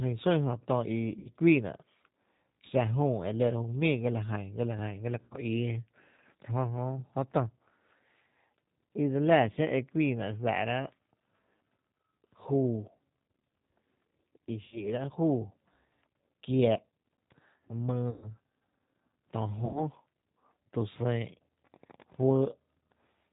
jyn sún jö to y kuíína’ xa jüü e re lóra ju jmíí ga la jan, ga la jan e la ii jö to i dselila xén’n i kuiina i xin juu i xíí’ráá jú´´u, kiáá’, myy, tö jü, tu xÿÿ’ fɇɇ’,